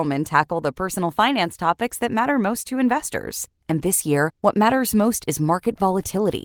Edelman tackle the personal finance topics that matter most to investors. And this year, what matters most is market volatility,